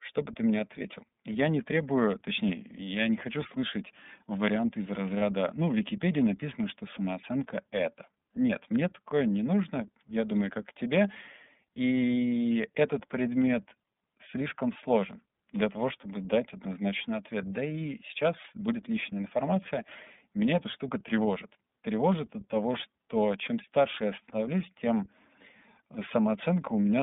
что бы ты мне ответил? Я не требую, точнее, я не хочу слышать варианты из разряда, ну, в Википедии написано, что самооценка — это. Нет, мне такое не нужно, я думаю, как тебе. И этот предмет слишком сложен для того, чтобы дать однозначный ответ. Да и сейчас будет лишняя информация. Меня эта штука тревожит. Тревожит от того, что чем старше я становлюсь, тем самооценка у меня